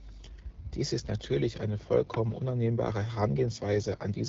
Dies ist natürlich eine vollkommen unannehmbare Herangehensweise an diese